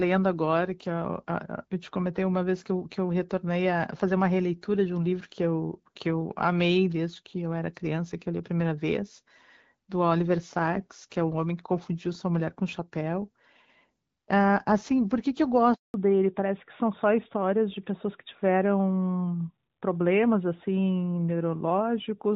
lendo agora, que eu, a- a- eu te comentei uma vez que eu, que eu retornei a fazer uma releitura de um livro que eu, que eu amei desde que eu era criança, que eu li a primeira vez, do Oliver Sacks, que é um homem que confundiu sua mulher com um chapéu. Ah, assim, por que que eu gosto dele? Parece que são só histórias de pessoas que tiveram problemas, assim, neurológicos,